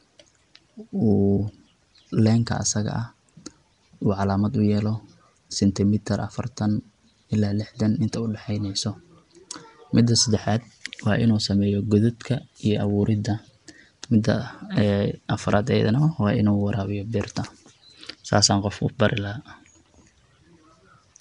uu leenka asaga ah u calaamad uyeelo sentimitar afartan ila lixdan inta udaxeyneyso mida sadexaad waa inu sameeyo godadka iyo abuurinta mida afaraad ayadana waa inu waraabiyo beerta sas aan qof ubari laha.